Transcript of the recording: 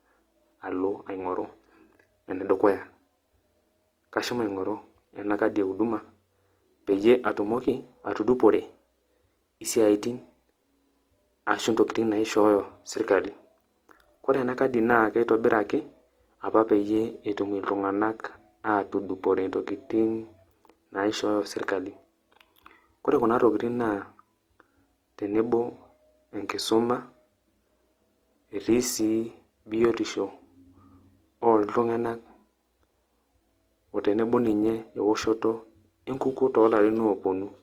alo aingoru . Ene dukuya , kashomo aingoru ena kadi e huduma peyie atumoki atudupore siatin ashu ntokitin naishooyo sirkali. Ore ena kadi naa kitobiraki apapeyie etum iltunganak atudupore naishooyo sirkali. Ore kuna tokitin naa tenebo enkisuma , etii sii biotisho oltunganak otenebo sii eoshoto enkukuo tolarin oponu